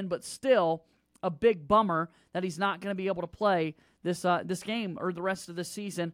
end, but still a big bummer that he's not going to be able to play this uh, this game or the rest of the season